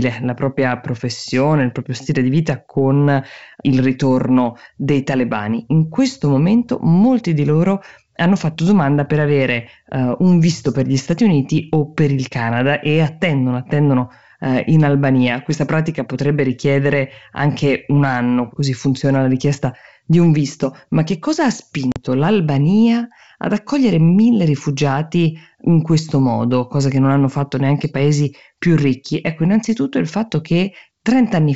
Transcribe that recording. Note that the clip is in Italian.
la propria professione, il proprio stile di vita con il ritorno dei talebani. In questo momento molti di loro hanno fatto domanda per avere uh, un visto per gli Stati Uniti o per il Canada e attendono, attendono uh, in Albania. Questa pratica potrebbe richiedere anche un anno, così funziona la richiesta di un visto. Ma che cosa ha spinto l'Albania ad accogliere mille rifugiati in questo modo, cosa che non hanno fatto neanche paesi più ricchi? Ecco, innanzitutto il fatto che Trent'anni